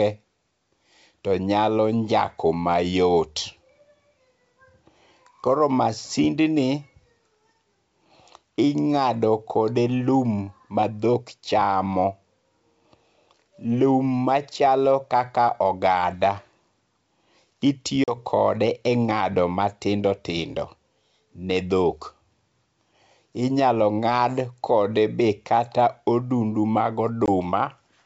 tonyalo njako mayot. Koro masind ni ing'ado kode lum ma dhok chamo. Lum machalo kaka ogada, itiyo kode e ng'ado matindo tindo ne dhok. Inyalo ng'ad kode be kata odundu mag oduma.